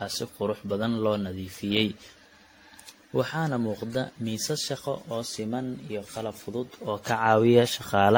si qurux badan loo nadiifiyay, waxaana muuqda miisas shaqo oo siman iyo qalab fudud oo ka caawiya shaqaalaha